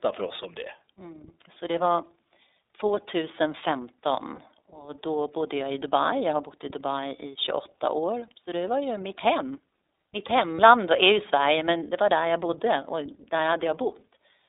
för oss om det? Mm. Så det var 2015 och då bodde jag i Dubai. Jag har bott i Dubai i 28 år. Så det var ju mitt hem. Mitt hemland är ju Sverige men det var där jag bodde och där hade jag bott.